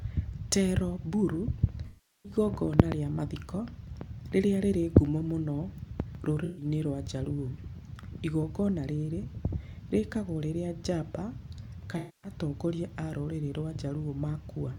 Tero Buru, igongona rĩa mathiko rĩrĩa rĩrĩ ngumo mũno rũrĩrĩ-inĩ rwa Jaruo. Igongona rĩrĩ rĩkagwo rĩrĩa njamba kana atongoria a rũrĩrĩ rwa Jaruo makua.